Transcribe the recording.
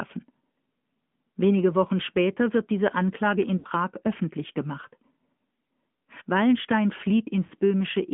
Wenige Wochen später wird diese Anklage in Prag öffentlich gemacht. Wallenstein flieht ins böhmische